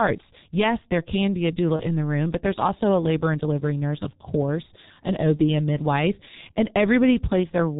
parts. Yes, there can be a doula in the room, but there's also a labor and delivery nurse, of course, an OB, a midwife, and everybody plays their